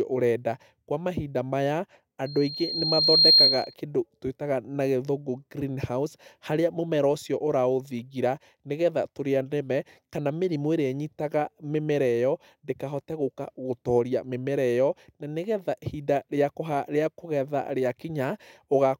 ũrenda. Kwa mahinda maya andũ aingĩ nĩmathondekaga kĩndũ tũĩtaga na gĩthũngũ greenhouse harĩa mũmera ũcio ũraũthingira nĩgetha tũrĩa nĩme kana mĩrimũ ĩrĩa ĩnyitaga mĩmera ĩyo ndĩkahote gũka gũtoria mĩmera ĩyo, na nĩgetha ihinda rĩa kũgetha rĩakinya